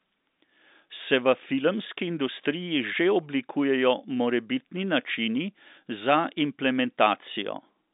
Se v filmski industriji že oblikujejo morebitni načini za implementacijo?